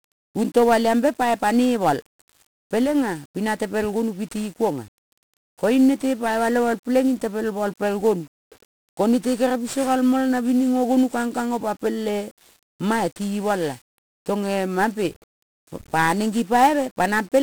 Ung tomoliambe pai pane mol pelenga pina tepel gonu piti kuonga. Koiung nete paima le mol ing tepel mol pel gonu. Ko nete kere piso gal mol na bining-o-gonu kangkang opa pele ma-a timola. Tonge mampe paneng gi paive pa nang